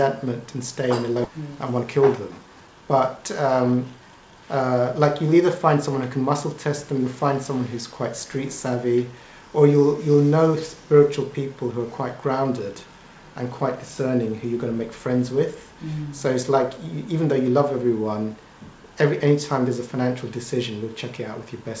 resentment and stay in a low and want to kill them. But um, uh, like you'll either find someone who can muscle test them, you'll find someone who's quite street savvy, or you'll, you'll know spiritual people who are quite grounded and quite discerning who you're going to make friends with. Mm. So it's like, you, even though you love everyone, every anytime there's a financial decision, you'll check it out with your best